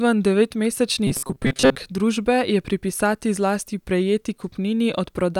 devetmesečni izkupiček družbe je pripisati zlasti prejeti kupnini od